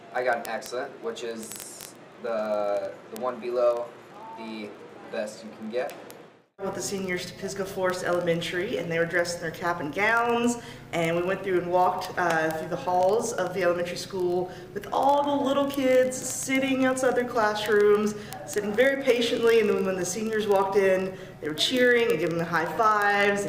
I got an excellent, which is the the one below the best you can get with the seniors to Pisgah Forest Elementary, and they were dressed in their cap and gowns. And we went through and walked uh, through the halls of the elementary school with all the little kids sitting outside their classrooms, sitting very patiently. And then when the seniors walked in, they were cheering and giving them high fives